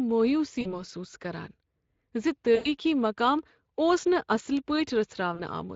مویوسی محسوس کران ز تٲریخی مقام اوس نہٕ اصل پٲٹھۍ رژھراونہٕ آمُت